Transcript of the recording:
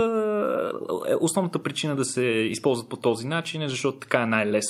а, е, основната причина да се използват по този начин е защото така е най-лесно